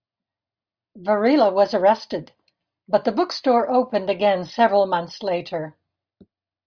Varela was arrested, but the bookstore opened again several months later.